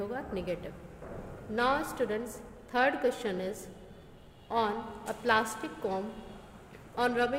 होगा negative now students third question is on a plastic comb on rubbing